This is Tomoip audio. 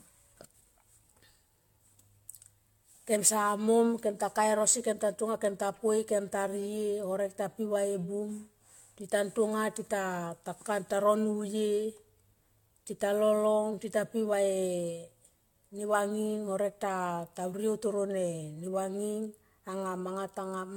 kem sa mom kem ta kae rosi kemta poi kemta rle horek topi va e bum tita ntonga taro nuye tita lolong tita pi va e ne vanging horek to vriou taro ne vanging anga manga